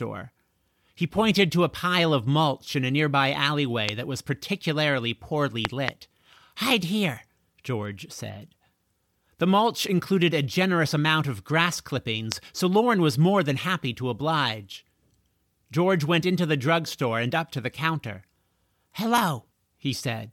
He pointed to a pile of mulch in a nearby alleyway that was particularly poorly lit. Hide here, George said. The mulch included a generous amount of grass clippings, so Lorne was more than happy to oblige. George went into the drugstore and up to the counter. Hello, he said.